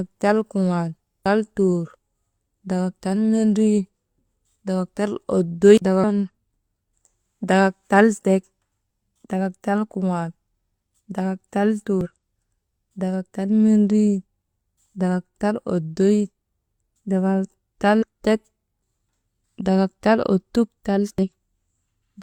tal kuŋaal, tal tuur, dakak tal mendrii, dakak tal oddoy dakak ton, dakak tal tek, dakak tal kuŋaal, dakak tal tuur, dakak tal mendrii, dakak tal oddoy, dakak tal tek, dakak tal ottuk tal tek